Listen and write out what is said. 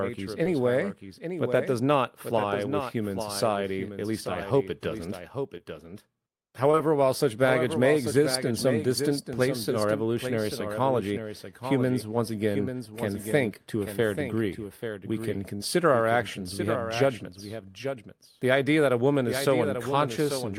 nature of those hierarchies anyway, but that does not fly with human society, at least I hope it doesn't. However, while such baggage may exist in some distant place in our evolutionary psychology, humans, once again, can think to a fair degree we can consider our actions, we have judgments. The idea that a woman is so unconscious and